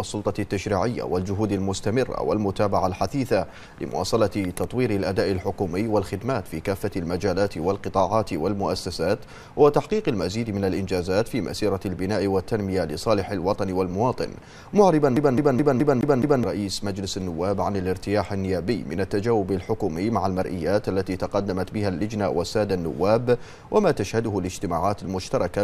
والسلطة التشريعية والجهود المستمرة والمتابعة الحثيثة لمواصلة تطوير الأداء الحكومي والخدمات في كافة المجالات والقطاعات والمؤسسات وتحقيق المزيد من الإنجازات في مسيرة البناء والتنمية لصالح الوطن والمواطن معربا رئيس مجلس النواب عن الارتياح النيابي من التجاوب الحكومي مع المرئي الجزئيات التي تقدمت بها اللجنة والسادة النواب وما تشهده الاجتماعات المشتركة